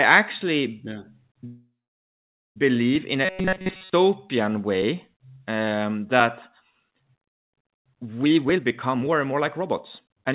actually yeah. believe in a in a dystopian way um, that we will become more and more like robots. And